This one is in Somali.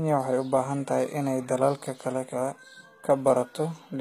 waxay u baahan tahay inay dalalka kale ka barato